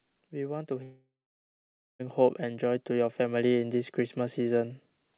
we want to help hope and joy to your family in this Christmas season